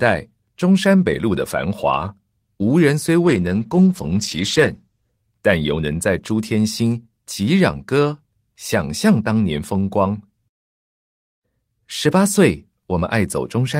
代中山北路的繁华，无人虽未能躬逢其盛，但犹能在朱天星、吉壤歌，想象当年风光。十八岁，我们爱走中山